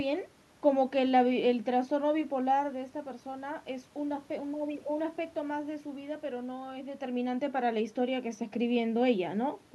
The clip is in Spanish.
bien, como que la bi- el trastorno bipolar de esta persona es un, aspe- una di- un aspecto más de su vida, pero no es determinante para la historia que está escribiendo ella, ¿no?